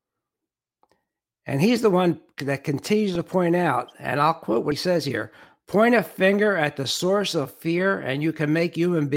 And he's the one that continues to point out, and I'll quote what he says here point a finger at the source of fear, and you can make human